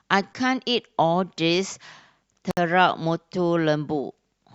I can't eat all these Telur Mata Lembu